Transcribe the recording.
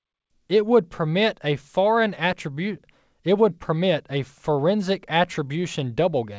it would permit a foreign attribute it would permit a forensic attribution double